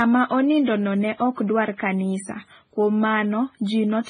Ng'ama onindo no ne ok dwar kanisa ,kuom mano ji